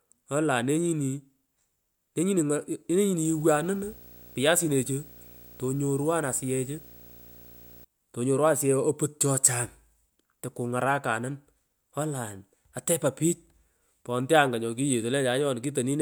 alan nee nyini nenyini mox nenyini ighwanun payasinacho tongorwa asiyeh tonyorwan asiyech oput chochang takungarakanun alan etepon pich ponteanga nyokiwetu olenjam ayoo ana kitonine